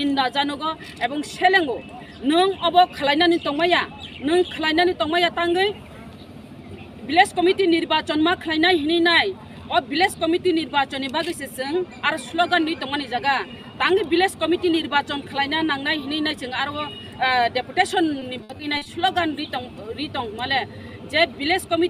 নিন্দা জানগো এবং সেলেঙ্গো নং অব খালাইনানি তংমায়া নং খালাইনানি ভিলেজ কমিটি নির্বাচন মা খাইনাই হিনি নাই ও ভিলেজ কমিটি নির্বাচন বাগেছে আর স্লোগান নি नि तंगानि जागा तांगि ভিলেজ কমিটি নির্বাচন খাইনা নাংনাই হিনি নাই আর ডেপুটেশন नि নাই স্লোগান রি तं মানে যে ভিলেজ কমিটি